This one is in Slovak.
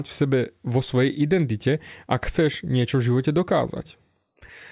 v sebe vo svojej identite, ak chceš niečo v živote dokázať.